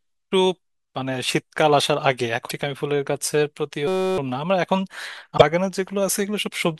একটু মানে শীতকাল আসার আগে এখনই ঠিক আমি ফুলের গাছের প্রতি না আমরা এখন বাগানে যেগুলো আছে এগুলো সব সবজি